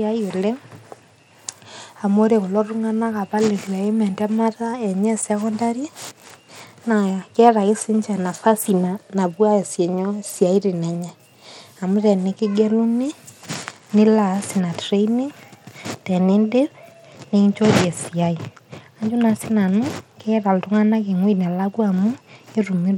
oleng, amu ore kulo tung'anak apa leitu eim entemata enye e secondary, naa keeta ake sinche nafasi napuo aasie nyoo, isiaitin enye. Amu tenikigeluni, nilo aas ina training ,tenidip nikinchori esiai. Ajo naa sinanu, eita iltung'anak ewoi nelakwa amu, ketumito